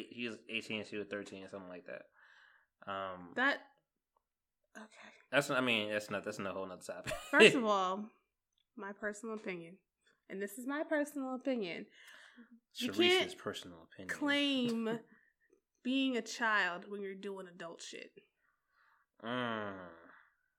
eight, he was eighteen, she was thirteen, or something like that. Um, that okay. That's I mean that's not that's not a whole nother topic. First of all, my personal opinion, and this is my personal opinion. You can't personal opinion. Claim being a child when you're doing adult shit. Mm,